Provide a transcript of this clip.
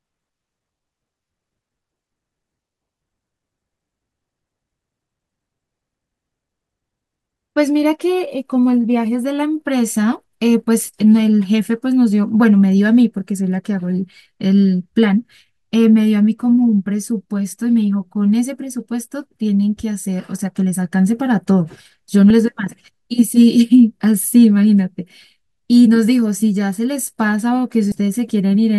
Pues mira que eh, como el viaje es de la empresa, eh, pues en el jefe pues nos dio, bueno, me dio a mí, porque soy la que hago el, el plan, eh, me dio a mí como un presupuesto y me dijo, con ese presupuesto tienen que hacer, o sea, que les alcance para todo. Yo no les doy más. Y sí, así, imagínate. Y nos dijo, si ya se les pasa o que si ustedes se quieren ir en